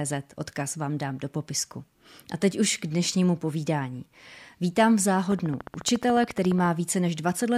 Odkaz vám dám do popisku. A teď už k dnešnímu povídání. Vítám v Záhodnu učitele, který má více než 20 let